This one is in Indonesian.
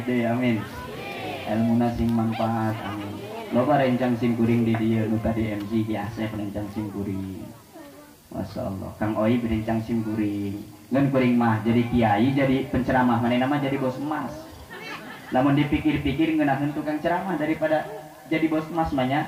gede amin ilmu sing manfaat amin loba rencang simkuring kuring di dia lu tadi MC biasa rencang simkuring, kuring Masya Allah Kang Oi berencang sim kuring Ngan kuring mah jadi kiai jadi penceramah mana nama jadi bos emas namun dipikir-pikir ngenahin tukang ceramah daripada jadi bos mas masmanya